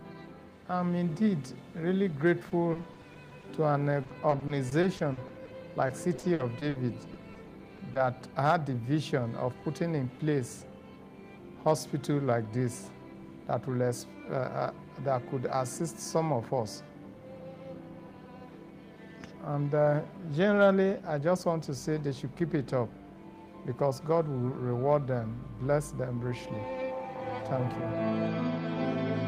I'm indeed really grateful to an organization like City of David that had the vision of putting in place hospital like this that, will, uh, uh, that could assist some of us. And uh, generally, I just want to say they should keep it up because God will reward them, bless them richly. Thank you.